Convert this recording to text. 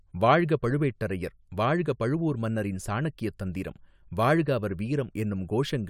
வாழ்க பழுவேட்டரையர் வாழ்க பழுவூர் மன்னரின் சாணக்ய தந்திரம் வாழ்க அவர் வீரம் என்னும் கோஷங்கள்